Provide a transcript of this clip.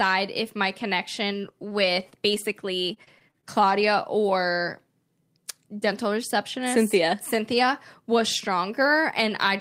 decide if my connection with basically Claudia or dental receptionist Cynthia Cynthia was stronger and I